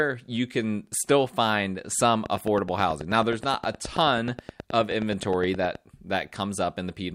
you can still find some affordable housing. Now, there's not a ton of inventory that that comes up in the Piedmont